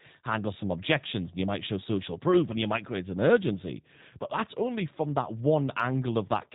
handle some objections and you might show social proof and you might create some urgency. But that's only from that one angle of that